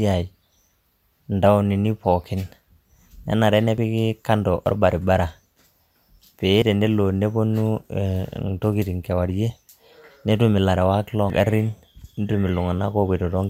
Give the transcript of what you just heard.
siai indaonini pookin, nenare nipiki kando olbaribara paa tenelo nelotu intokitin kewarie nitum ilarewak loo garin, nitum iltunganak oo poito too